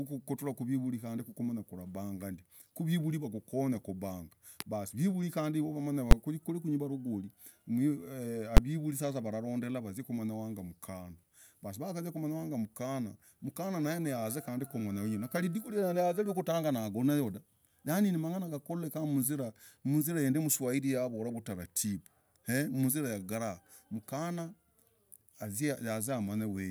kutrah kuvivulii kandi kumany kulabagah ndii kuvivulii wakukonye kubagah basi vivurii kandi wamanyah kwiri varagoli mwii ee hivulii sasa walalondelah waziii kumanyah wagah mkanah basii nakaziaa kumanyah wagah mkanah mkanah nay niiaz kumanyah hinyuu kali lidikuu kaliaz yakutangah nagonayoo dah yani nimang'ana yakhorekah mziza mziza hindi mswahili navorah utaratibuu ee mzirah garahaaaa mkanah az amenye